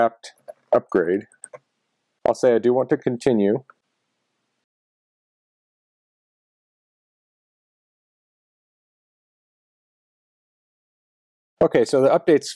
apt upgrade. I'll say I do want to continue. Okay, so the update's